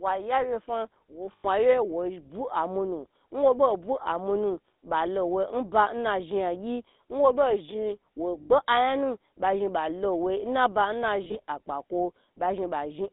waya wye fya woi bu amunu n wobo bu amunu balowo oba n nazhni nyagye n wobo zhni wo gbe anyanu bazhni balo woi n na bana zhni akpako ba zhni ba zhni